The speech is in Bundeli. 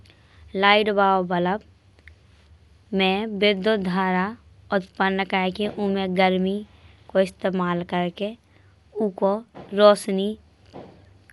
लाइट बारो बल्ब में विद्युत धारा उत्पन्न करके उम गर्मी को इस्तेमाल करके उको रोशनी